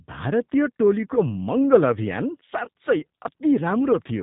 भारतीय टोलीको मङ्गल अभियान साँच्चै अति राम्रो थियो!